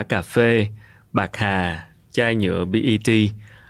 cà phê bạc hà chai nhựa BET